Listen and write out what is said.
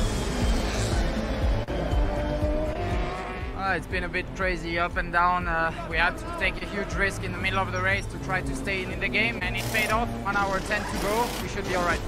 it's been a bit crazy up and down. Uh, we had to take a huge risk in the middle of the race to try to stay in the game and it paid off. One hour 10 to go, we should be alright.